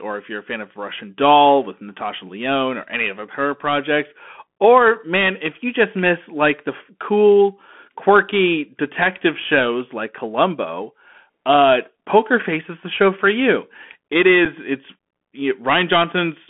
or if you're a fan of Russian Doll with Natasha Lyonne or any of her projects, or man, if you just miss like the f- cool, quirky detective shows like Columbo, uh, Poker Face is the show for you. It is. It's you know, Rian Johnson's.